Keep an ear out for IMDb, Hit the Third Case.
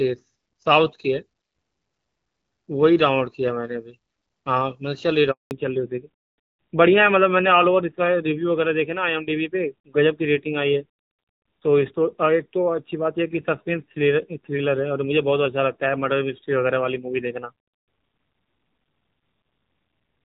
case south की है वही डाउनलोड किया मैंने अभी हाँ मतलब चल रही डाउनलोडिंग चल रही उसी की बढ़िया है मतलब मैंने ऑल ओवर इसका रिव्यू वगैरह देखे ना आईएमडीबी पे गजब की रेटिंग आई है तो स्टो और एक तो अच्छी बात यह है कि सस्पेंस थ्रिलर थ्रिलर है और मुझे बहुत अच्छा लगता है मर्डर मिस्ट्री वगैरह वाली मूवी देखना